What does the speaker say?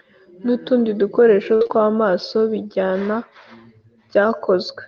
N utundi dukoresho tw amaso bijyana byakozwe